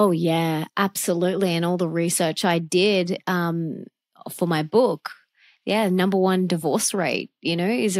yeah, absolutely. And all the research I did um, for my book, yeah, number one divorce rate, you know, is